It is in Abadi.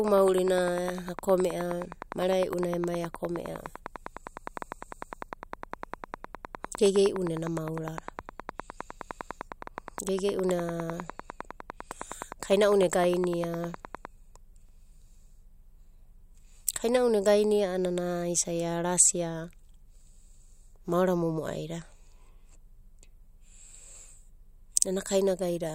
maurina akome'a mara'i'una emai akome'a. Geigei'u na ena maorada, geigei'una kaina'una egaina, kaina'una egaina a'ana isa'i arasia moara momo'aida. Ena kainagai